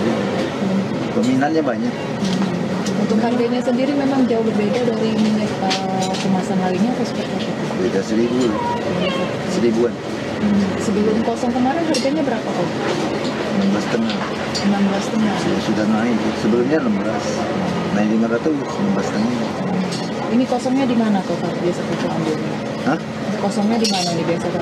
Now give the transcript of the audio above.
Banyak. Hmm. Peminatnya banyak. Hmm. Untuk harganya sendiri memang jauh berbeda dari minyak uh, eh, kemasan lainnya atau seperti apa? Beda seribu. Ya. Seribuan. Hmm. Sebelum kosong kemarin harganya berapa kok? enam belas setengah. Enam belas setengah. Sudah naik. Sebelumnya enam belas. Naik lima ratus enam belas setengah. Hmm. Ini kosongnya di mana kok biasa kita ambilnya? Hah? kosongnya di mana nih biasa